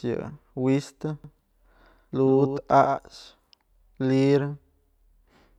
wistë, lud, a'axë, lirë,